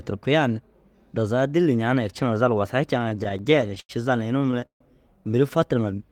turkuyaan ni. Dazaga dîlli ñaana erci ŋa ru ̧zal wasaa ceŋa jaijaire ši zal inuu mire mêri fatir ŋa ru